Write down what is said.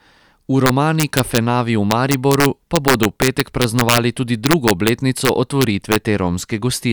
V Romani kafenavi v Mariboru pa bodo v petek praznovali tudi drugo obletnico otvoritve te romske gostilne.